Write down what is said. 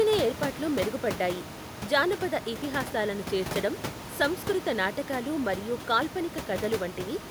ఏర్పాట్లు మెరుగుపడ్డాయి, జానపద ఇతిహాసాలను చేర్చడం, సంస్కృత నాటకాలు మరియు కాల్పనిక కథలు వంటివి,